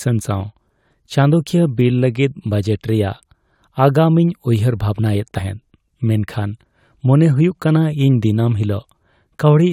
ᱥᱟᱶ ᱪᱟᱸᱫᱚᱠᱤᱭᱟᱹ ᱵᱤᱞ ᱞᱟᱹᱜᱤᱫ ᱵᱟᱡᱮᱴ ᱨᱮᱭᱟᱜ ᱟᱜᱟᱢ ᱤᱧ ᱩᱭᱦᱟᱹᱨᱼᱵᱷᱟᱵᱽᱱᱟ ᱮᱫ ᱛᱟᱦᱮᱸᱫ, ᱢᱮᱱᱠᱷᱟᱱ ᱢᱚᱱᱮ ᱦᱩᱭᱩᱜ ᱠᱟᱱᱟ ᱤᱧ ᱫᱤᱱᱟᱹᱢ ᱦᱤᱞᱳᱜ ᱠᱟᱹᱣᱰᱤ